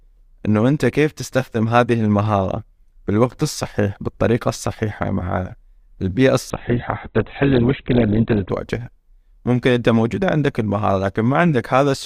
إنه أنت كيف تستخدم هذه المهارة بالوقت الصحيح بالطريقة الصحيحة مع البيئة الصحيحة حتى تحل المشكلة اللي أنت تتواجهها ممكن انت موجوده عندك المهاره لكن ما عندك هذا